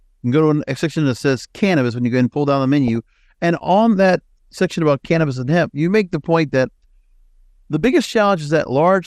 and go to a section that says cannabis, when you go and pull down the menu, and on that section about cannabis and hemp, you make the point that the biggest challenge is that large